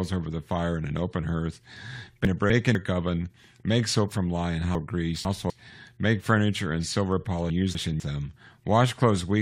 over the fire in an open hearth, bake in a brick oven, make soap from lye and household grease, make furniture and silver polish and use them. Wash clothes